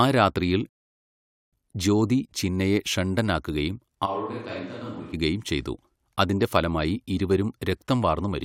ആ രാത്രിയിൽ, ജ്യോതി ചിന്നയെ ഷണ്ഡനാക്കുകയും അവളുടെ കൈത്തണ്ട മുറിക്കുകയും ചെയ്തു, അതിന്റെ ഫലമായി ഇരുവരും രക്തം വാർന്നു മരിച്ചു.